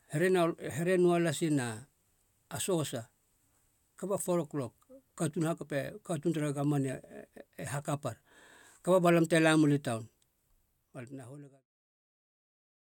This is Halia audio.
here, noa lasina a soasa, kaba po roklok, katuun hakape, katuun tara gomman e- e hakapar, kaba balam te la muli taun balia te holega bia balam temi uam.